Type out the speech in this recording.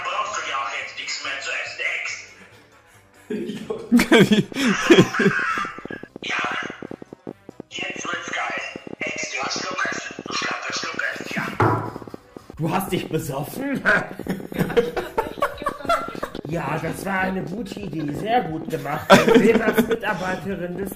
Dabei. Ich glaub, ja, jetzt wird's geil. Ex, du hast Lukas. Du schlanker Schlucker, ja. Du hast dich besoffen? ja, das war eine gute Idee. Sehr gut gemacht. Sehen als Mitarbeiterin des